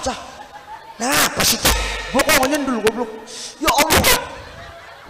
cah. Ya. Nah, apa sih, cah? Bokong nyendul goblok. Ya Allah.